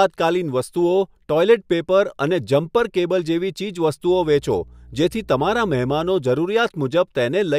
આપાતકાલીન વસ્તુઓ, toilet paper અને jumper cable જેવી ચીજવસ્તુઓ વેચો જેથી તમારા મહેમાનો જરૂરિયાત મુજબ તેને લઈ